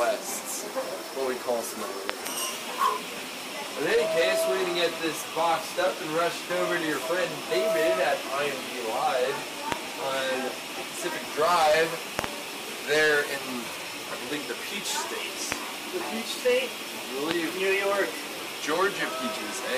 West. What we call smelling. In any case, we're going to get this boxed up and rushed over to your friend David at IMD Live on Pacific Drive there in, I believe, the Peach States. The Peach State? I believe. New York. Georgia peaches,